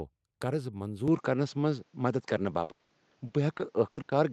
قرض منظور كرنس منز مدد کرنہ باپت ۔ بہٕ ہیکہٕ ٲخٕر کار گرٕ